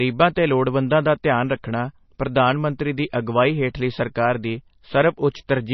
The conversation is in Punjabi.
ਗ਼ਰੀਬਾਂ ਤੇ ਲੋੜਵੰਦਾਂ ਦਾ ਧਿਆਨ ਰੱਖਣਾ ਪ੍ਰਧਾਨ ਮੰਤਰੀ ਦੀ ਅਗਵਾਈ ਹੇਠਲੀ ਸਰਕਾਰ ਦੀ ਸਰਬਉੱਚ ਤਰਜੀਹ